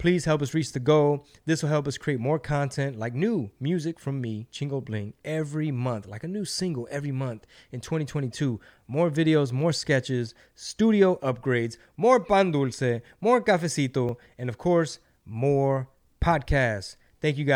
Please help us reach the goal. This will help us create more content like new music from me, Chingo Bling, every month, like a new single every month in 2022. More videos, more sketches, studio upgrades, more pan dulce, more cafecito, and of course, more podcasts. Thank you